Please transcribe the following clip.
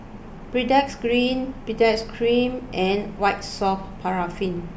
Baritex Cream Baritex Cream and White Soft Paraffin